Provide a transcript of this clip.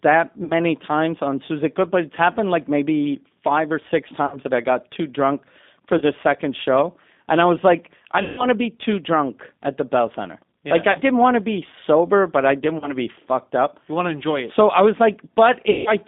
that many times on Sous Écoute, Good, but it's happened like maybe 5 or 6 times that I got too drunk for the second show, and I was like, I to be too drunk at the Bell Center. Yeah. Like I didn't want to be sober, but I didn't be fucked up. You want to enjoy it. So I was like, but if I